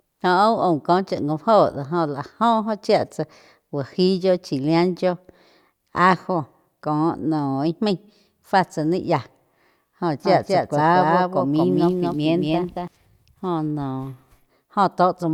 Jó áh úh aum kóh chá gaum óho do jo gi áh go óh chía tsá guajillo, chile ancho, ajo, cóh no íh maí fá tsá ni yáh jó chía tsá clavo, comino, pimienta jóh noh. Jo tó chá